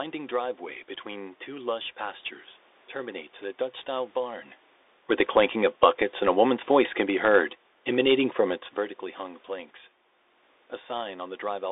winding driveway between two lush pastures terminates at a Dutch style barn, where the clanking of buckets and a woman's voice can be heard, emanating from its vertically hung planks. A sign on the drive out